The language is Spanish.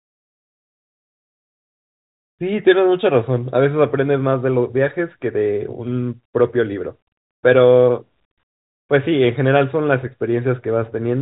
Sí, tienes mucha razón. A veces aprendes más de los viajes que de un propio libro. Pero, pues sí, en general son las experiencias que vas teniendo